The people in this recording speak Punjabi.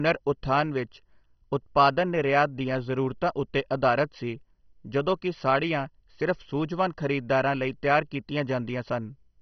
ਪੁਨਰ ਉਥਾਨ ਵਿੱਚ, ਉਤਪਾਦਨ ਨਿਰਯਾਤ ਦੀਆਂ ਜ਼ਰੂਰਤਾਂ ਉੱਤੇ ਅਧਾਰਤ ਸੀ, ਜਦੋਂ ਕਿ ਸਾੜੀਆਂ ਸਿਰਫ਼ ਸੂਝਵਾਨ ਖਰੀਦਦਾਰਾਂ ਲਈ ਤਿਆਰ ਕੀਤੀਆਂ ਜਾਂਦੀਆਂ ਸਨ।